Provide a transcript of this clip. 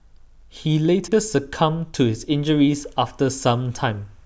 he later succumbed to his injuries after some time